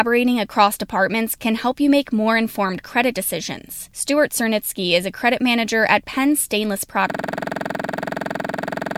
Collaborating across departments can help you make more informed credit decisions. Stuart Cernitsky is a credit manager at Penn Stainless Products.